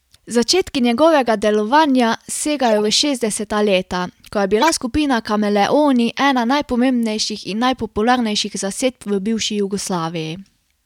Začetki njegovega delovanja segajo v šestdeseta leta, ko je skupina Kameleoni ena najpomembnejših in najpopularnejših zasedb v bivši Jugoslaviji.